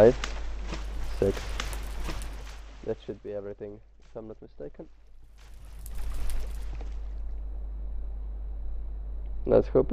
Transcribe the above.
six. That should be everything, if I'm not mistaken. Let's hope